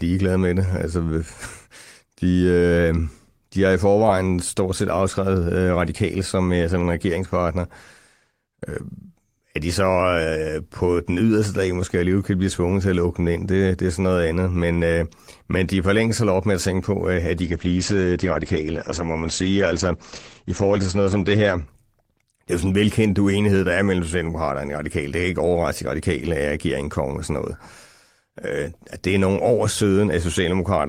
ligeglade med det. Altså, de, øh, de er i forvejen stort set afskrevet øh, radikale som, øh, som en regeringspartner. Øh, at de så øh, på den yderste dag måske alligevel kan blive tvunget til at lukke den ind, det, det er sådan noget andet. Men, øh, men de er for længe så op med at tænke på, at, øh, at de kan plise øh, de radikale. Og så må man sige, altså i forhold til sådan noget som det her, det er jo sådan en velkendt uenighed, der er mellem Socialdemokraterne og radikale. Det er ikke overraskende, at radikale er regeringen kommer og sådan noget øh, at det er nogle år siden, at Socialdemokraterne